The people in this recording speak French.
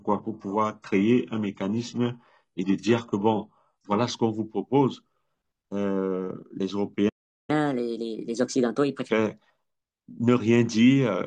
quoi? Pour pouvoir créer un mécanisme et de dire que bon, voilà ce qu'on vous propose. Euh, les Européens, les, les, les Occidentaux, ils préfèrent ne rien dire, euh,